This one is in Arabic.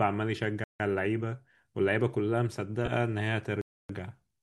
عمال يشجع اللعيبه واللعيبه كلها مصدقه ان هي هترجع